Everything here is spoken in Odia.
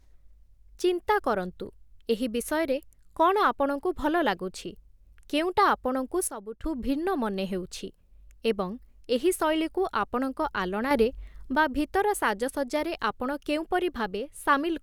ଚିନ୍ତା କରନ୍ତୁ, ଏହି ବିଷୟରେ କ'ଣ ଆପଣଙ୍କୁ ଭଲ ଲାଗୁଛି, କେଉଁଟା ଆପଣଙ୍କୁ ସବୁଠୁ ଭିନ୍ନ ମନେହେଉଛି, ଏବଂ ଏହି ଶୈଳୀକୁ ଆପଣଙ୍କ ଆଲଣାରେ ବା ଭିତର ସାଜସଜ୍ଜାରେ ଆପଣ କେଉଁପରି ଭାବେ ସାମିଲ